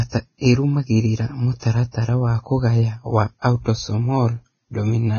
ta ĩrũmagĩrĩra mũtaratara wa kũgaya wa autosomal dominant.